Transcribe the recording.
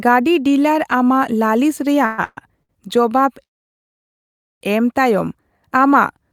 ᱜᱟᱺᱰᱤ ᱰᱤᱞᱟᱹᱨ ᱟᱢᱟᱜ ᱞᱟᱞᱤᱥ ᱨᱮᱭᱟᱜ ᱡᱚᱵᱟᱵᱽ ᱮᱢ ᱛᱟᱭᱚᱢ, ᱟᱢᱟᱜ